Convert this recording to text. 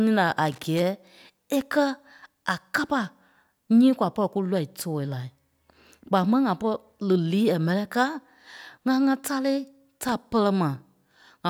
la a gɛɛ è kɛ́ a kapa nyii kwa pɔri kulɔii tɔ́ɔ la. Kpaa máŋ a pɔri le lii a Amereica ŋa ŋá tarêi ta pere mai. Ŋa